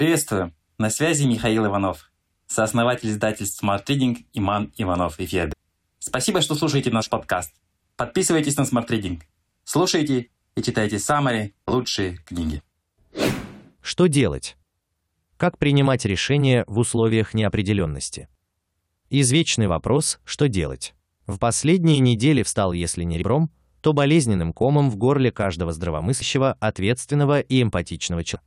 Приветствую! На связи Михаил Иванов, сооснователь издательств Smart Reading Иман Иванов и Фербер. Спасибо, что слушаете наш подкаст. Подписывайтесь на Smart Reading. Слушайте и читайте саммари лучшие книги. Что делать? Как принимать решения в условиях неопределенности? Извечный вопрос «что делать?». В последние недели встал, если не ребром, то болезненным комом в горле каждого здравомыслящего, ответственного и эмпатичного человека.